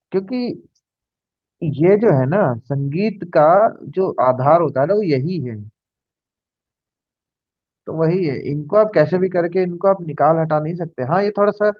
क्योंकि ये जो है ना संगीत का जो आधार होता है ना वो यही है तो वही है इनको आप कैसे भी करके इनको आप निकाल हटा नहीं सकते हाँ ये थोड़ा सा